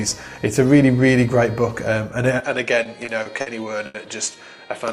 these. It's a really, really great book, um, and and again, you know, Kenny Werner just a fantastic